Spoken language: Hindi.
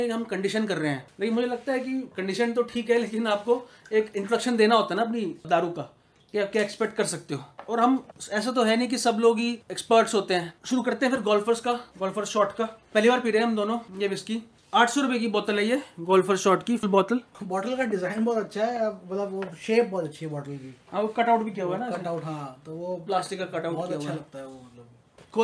हैं कि हम कंडीशन कर रहे हैं लेकिन मुझे लगता है कि कंडीशन तो ठीक है लेकिन आपको एक इंट्रोडक्शन देना होता है ना अपनी दारू का कि आप क्या एक्सपेक्ट कर सकते हो और हम ऐसा तो है नहीं कि सब लोग ही एक्सपर्ट्स होते हैं शुरू करते हैं फिर गोल्फर्स का गोल्फर शॉट का पहली बार पी रहे हैं हम दोनों ये विस्की आठ सौ रुपए की बोतल है ये गोल्फर शॉट की फुल बोतल बोतल का डिजाइन बहुत अच्छा है मतलब वो शेप बहुत अच्छी है बोतल की हाँ वो कटआउट भी किया हुआ है ना कटआउट हाँ तो वो प्लास्टिक का कटआउट बहुत अच्छा लगता है वो मतलब